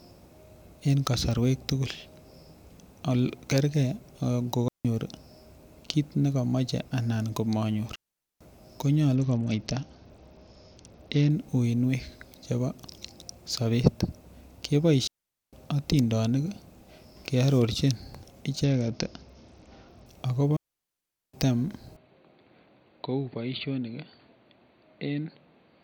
en kasorwek tugul kerkei kokonyor kit nekomoche alan komonyor konyolu komuita en uinwek chebo sobet keboisien atindenik kearorchin icheket akopo olekitam kou boisionik ii en